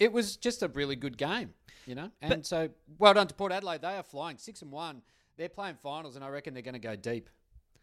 It was just a really good game, you know. And but, so, well done to Port Adelaide. They are flying six and one. They're playing finals, and I reckon they're going to go deep.